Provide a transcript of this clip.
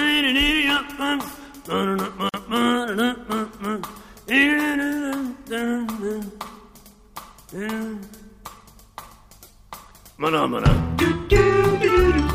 Yeah. Mana mana. Do do do